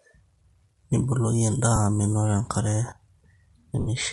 Niboloki endaa menoto enkare nemeishiaa.